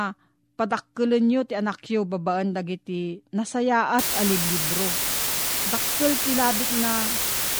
padakkelen nyo ti anakyo babaan dagiti nasayaat at aliblibro. Dakkel ti labit na